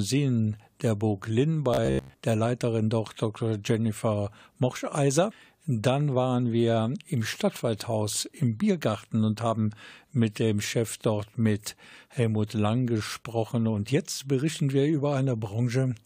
Museen der Burg Linn bei der Leiterin Dr. Jennifer Moscheiser. Dann waren wir im Stadtwaldhaus im Biergarten und haben mit dem Chef dort mit Helmut Lang gesprochen. Und jetzt berichten wir über eine Branche,